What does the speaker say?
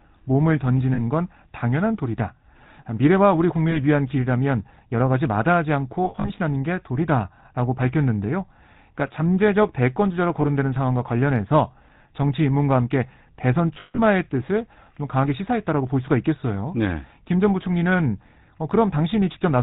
몸을 던지는 건 당연한 도리다. 미래와 우리 국민을 위한 길이라면 여러 가지 마다하지 않고 헌신하는 게 도리다라고 밝혔는데요. 그러니까 잠재적 대권 주자로 거론되는 상황과 관련해서 정치 인문과 함께 대선 출마의 뜻을 좀 강하게 시사했다라고 볼 수가 있겠어요. 네. 김전 부총리는 어, 그럼 당신이 직접